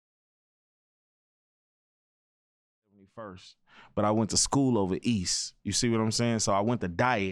but also going back and forth my mother's house on 71st. But I went to school over east. You see what I'm saying? So I went to Dyett,